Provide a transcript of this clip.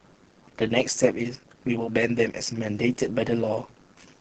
the next step is we will ban them as mandated by the law